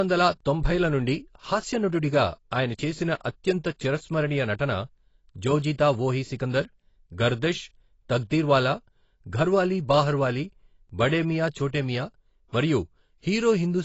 వందల తొంభైల నుండి హాస్యనటుడిగా ఆయన చేసిన అత్యంత చిరస్మరణీయ నటన, జో జీతా వోహి సికందర్, గర్దిష్, తక్దీర్వాలా, ఘర్వాలీ బాహార్వాలి, బడే మియా చోటే మియా మరియు హీరో